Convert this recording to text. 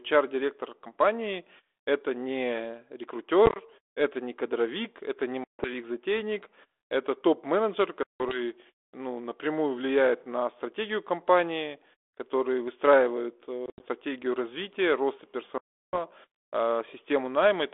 HR-директор компании – это не рекрутер, это не кадровик, это не массовик-затейник, это топ-менеджер, который ну, напрямую влияет на стратегию компании, который выстраивает э, стратегию развития, роста персонала, э, систему найма и